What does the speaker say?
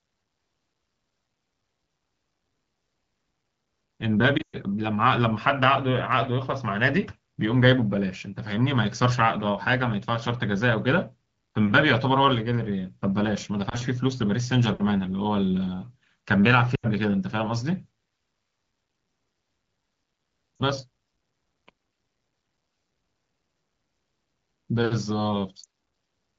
امبابي لما ع- لما حد عقده عقده يخلص مع نادي بيقوم جايبه ببلاش انت فاهمني ما يكسرش عقده او حاجه ما يدفعش شرط جزاء او كده فامبابي يعتبر هو اللي جه للريال فببلاش ما دفعش فيه فلوس لباريس سان جيرمان اللي هو اللي كان بيلعب فيه قبل كده انت فاهم قصدي بس بالظبط